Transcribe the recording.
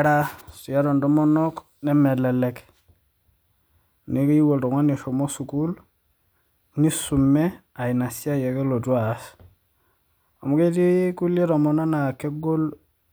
tontomonok nemelelek, neaku keyieu oltungani oshomo sukul nisume, ainasiai ake elotu aas, amu ketii irkulie tomonok na kegol